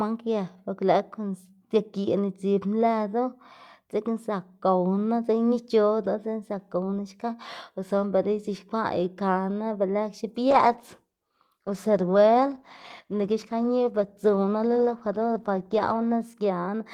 mang yë boke lëꞌkga kon dia giꞌn idzibná lëdu dzekna zak gownu dzekna ñic̲h̲odu dzekna zak gownu xka o suna bela ix̱uxkwaꞌ ikaná be lëxe biëꞌts o siruel nike xka ñiwu be dzuwnu lo licuador par giaꞌwu nis gianá